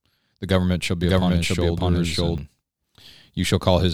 the government shall be upon his shoulders, and you shall call his